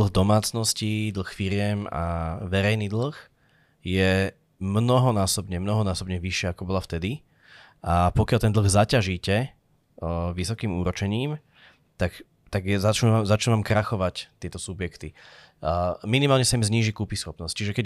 dlh domácností, dlh firiem a verejný dlh je mnohonásobne, mnohonásobne vyššia, ako bola vtedy. A pokiaľ ten dlh zaťažíte, vysokým úročením, tak, tak je, začnú, začnú vám krachovať tieto subjekty. Uh, minimálne sa im zníži schopnosť. Čiže keď